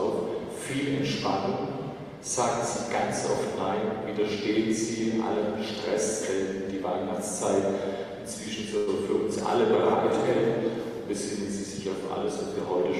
auf, viel Entspannung. Sagen Sie ganz oft Nein, widerstehen Sie allen Stress, den die Weihnachtszeit inzwischen so für uns alle bereithält besinnen Sie sich auf alles, was wir heute